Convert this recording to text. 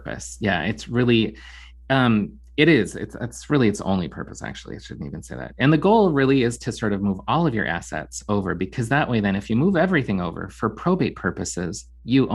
purpose yeah it's really um it is it's that's really its only purpose actually i shouldn't even say that and the goal really is to sort of move all of your assets over because that way then if you move everything over for probate purposes you